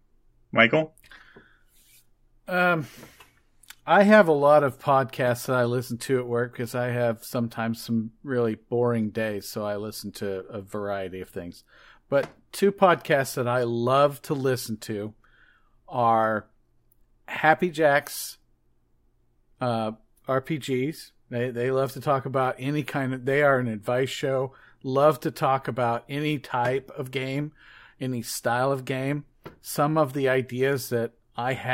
Michael? Um, I have a lot of podcasts that I listen to at work because I have sometimes some really boring days, so I listen to a variety of things. But two podcasts that I love to listen to are Happy Jacks uh, RPGs. They they love to talk about any kind of. They are an advice show. Love to talk about any type of game, any style of game. Some of the ideas that I